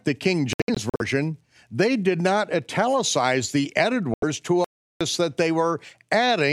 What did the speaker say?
the King James Version, they did not italicize the added words to us that they were adding